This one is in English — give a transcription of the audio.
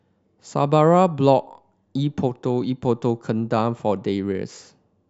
Sabra bought Epok Epok Kentang for Darrius